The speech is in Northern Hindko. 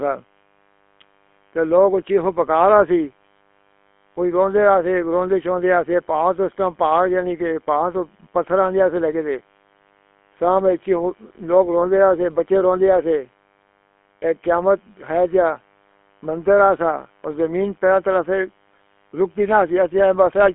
ہے۔ تو لوگ چیخ اُٹھا کے بکارہ سی۔ کوئی روں دے آہ تھے، روں دے چھوں دے آہ تھے، پاہ تو اس وقت پہاڑ جنی کے— پاہ تو پتھر آنی جیسے لگے تھے۔ شام اچھی ہو— لوگ روں دے آہ تھے، بچے روں دے آہ تھے۔ اک قیامت کھا جا مندر سا۔ اور زمین پیرا تلاسے رُکتی نہ ہاسی۔ اسیں واسطے آج